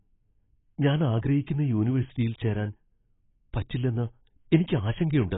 ഞാൻ ആഗ്രഹിക്കുന്ന യൂണിവേഴ്സിറ്റിയിൽ ചേരാൻ പറ്റില്ലെന്ന് എനിക്ക് ആശങ്കയുണ്ട്.